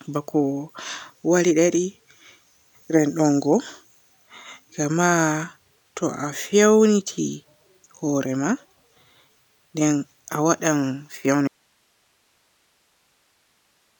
baako gama to a fewniti hoore maa den a waadan fewnude